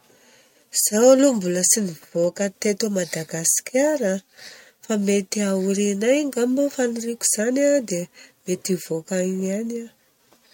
Izaho aloha mbola tsy nivoaka teto Madagasikara a, fa mety aoriana agny angamba. Faniriako izany a dia mety hivoaka agny ihany aho.